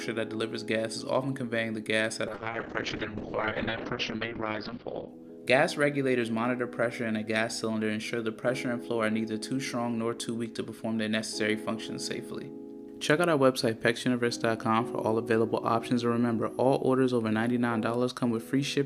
that delivers gas is often conveying the gas at a higher pressure than required and that pressure may rise and fall. Gas regulators monitor pressure in a gas cylinder and ensure the pressure and flow are neither too strong nor too weak to perform their necessary functions safely. Check out our website, pexuniverse.com, for all available options. And remember, all orders over $99 come with free shipping.